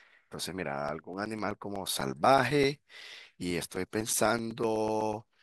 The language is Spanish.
Entonces, mira, algún animal como salvaje y estoy pensando